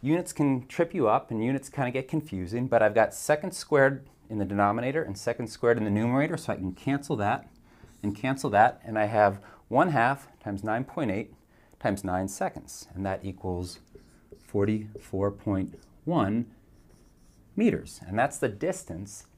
units can trip you up and units kind of get confusing, but I've got seconds squared in the denominator and seconds squared in the numerator, so I can cancel that and cancel that, and I have 1 half times 9.8 times 9 seconds, and that equals 44.1 meters, and that's the distance